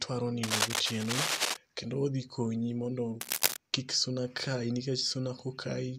itwaro nindo gitieno. Kendo odhi konyi mondo kik suna kayi nikech suna kokayi